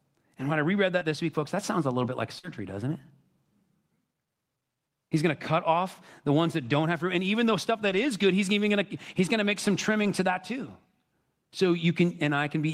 And when I reread that this week, folks, that sounds a little bit like surgery, doesn't it? He's going to cut off the ones that don't have fruit. And even though stuff that is good, he's even going to, he's going to make some trimming to that too. So you can, and I can be